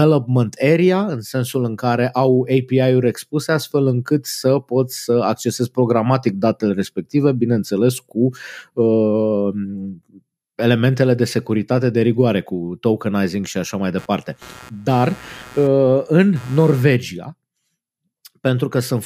development area, în sensul în care au API-uri expuse, astfel încât să poți să accesezi programatic datele respective, bineînțeles cu elementele de securitate de rigoare cu tokenizing și așa mai departe. Dar în Norvegia, pentru că sunt